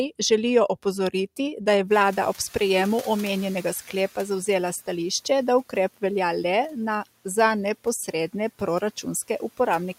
želijo opozoriti, da je vlada ob sprejemu omenjenega sklepa zavzela stališče, da ukrep velja le za neposredne proračunske uporabnike.